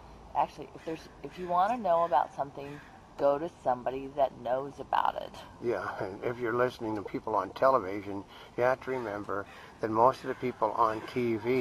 actually, if there's, if you want to know about something go to somebody that knows about it. Yeah, and if you're listening to people on television, you have to remember that most of the people on TV